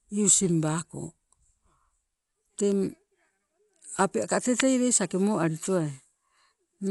using bako, teng ape aka tee tei leisake moali towai.